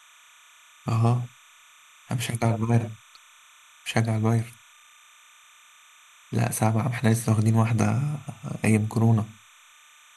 اها انا بشجع البايرن بشجع البايرن لا سبعة احنا لسه واخدين واحدة ايام كورونا